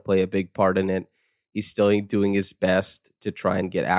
play a big part in it. He's still doing his best to try and get